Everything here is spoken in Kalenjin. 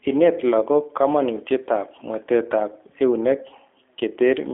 Ineet lagok kamanutyet ab mwetet ab eunek keter